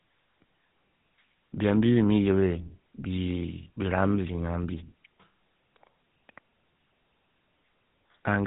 nbyi-bi mu yipina biram byirying and